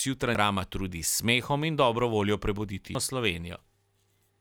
jutranjega programa trudi s smehom in dobro voljo prebuditi Slovenijo.